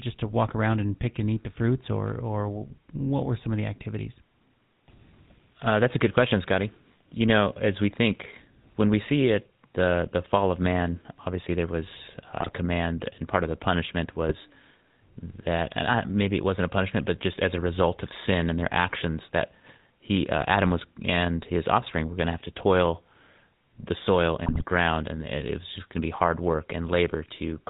just to walk around and pick and eat the fruits, or or what were some of the activities? Uh, that's a good question, Scotty. You know, as we think when we see it, the the fall of man, obviously there was a command, and part of the punishment was that, and I, maybe it wasn't a punishment, but just as a result of sin and their actions, that he uh, Adam was and his offspring were going to have to toil the soil and the ground, and it was just going to be hard work and labor to